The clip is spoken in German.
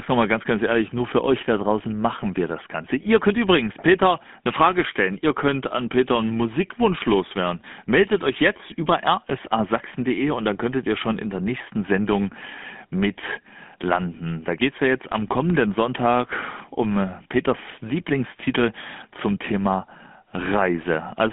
nochmal ganz, ganz ehrlich, nur für euch da draußen machen wir das Ganze. Ihr könnt übrigens Peter eine Frage stellen. Ihr könnt an Peter einen Musikwunsch loswerden. Meldet euch jetzt über rsasachsen.de und dann könntet ihr schon in der nächsten Sendung mit landen. Da geht's ja jetzt am kommenden Sonntag um äh, Peters Lieblingstitel zum Thema Reise. Also